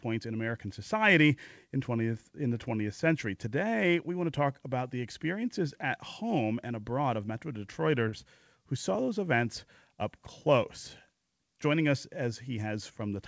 in American society in, 20th, in the 20th century. Today, we want to talk about the experiences at home and abroad of Metro Detroiters who saw those events up close. Joining us, as he has from the